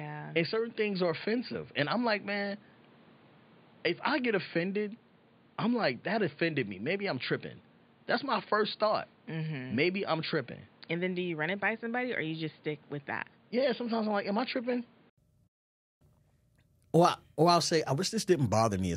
Yeah. And certain things are offensive. And I'm like, man, if I get offended, I'm like, that offended me. Maybe I'm tripping. That's my first thought. Mm-hmm. Maybe I'm tripping. And then do you run it by somebody or you just stick with that? Yeah, sometimes I'm like, am I tripping? Or, I, or I'll say, I wish this didn't bother me as